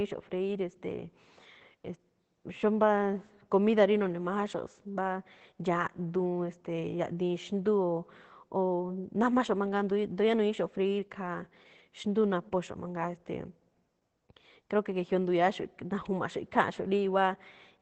nu̱ñi̱íxo̱ꞌ freír, es̱te̱e̱, e̱e̱ xóo mbá comida rí no̱ne̱májánxo̱ꞌ, mbáá yaꞌduun, e̱ste̱e̱, yaꞌdiin xndú, oo najmaxo̱ꞌ mangaa, jndo yáá nu̱ñi̱íxo̱ꞌ freír khaa xndú naphoxo̱ꞌ mangaa, ste̱e̱. Creo que ge̱jyoꞌ ndu̱ya̱áxo̱ꞌ, na̱ju̱maxo̱ꞌ ikháanꞌxo̱ꞌ rí wáa,